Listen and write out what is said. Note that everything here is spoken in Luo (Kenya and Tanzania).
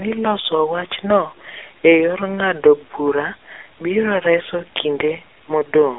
ni loso wachno e yor ng'ado bura biro reso kinde modong.